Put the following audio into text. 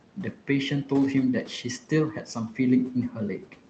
the patient told him that she still had some feeling in her leg